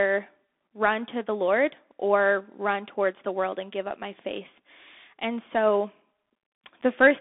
either run to the Lord or run towards the world and give up my faith. And so the first